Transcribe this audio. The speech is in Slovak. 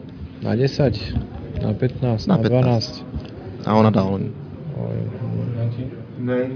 Na 10, na 15, na, na 15. 12. A ona dá len.